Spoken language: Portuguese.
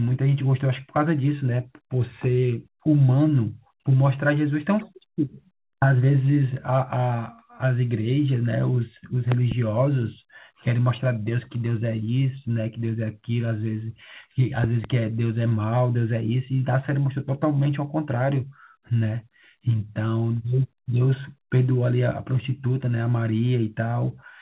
muita gente gostou, acho que por causa disso, né? Por ser humano, por mostrar Jesus tão às vezes a, a, as igrejas, né, os, os religiosos querem mostrar a Deus que Deus é isso, né, que Deus é aquilo, às vezes que às vezes que é Deus é mal, Deus é isso, e a série mostra totalmente ao contrário, né? Então, Deus Deus perdoou ali a, a prostituta, né, a Maria e tal.